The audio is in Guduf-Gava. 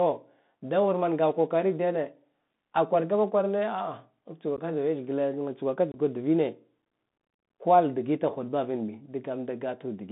to war mangaha kokari da yane a kwaga ba kwarane ak tsugwaka da leshla tsugwagaka tsuwa dive kwal digite huɗe bavin ɓi kan da gatu digit